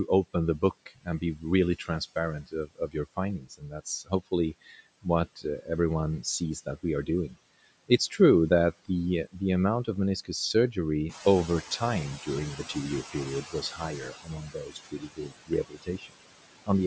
open the book and be really transparent of, of your findings. And that's hopefully what uh, everyone sees that we are doing. It's true that the, the amount of meniscus surgery over time during the two year period was higher among those treated with rehabilitation. On the